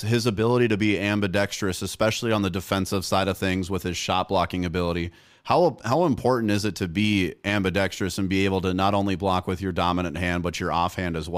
his ability to be ambidextrous, especially on the defensive side of things with his shot blocking ability. How how important is it to be ambidextrous and be able to not only block with your dominant hand but your offhand as